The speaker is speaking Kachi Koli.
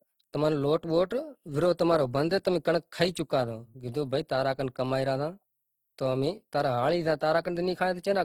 ای کرتا، ان چوڈانہں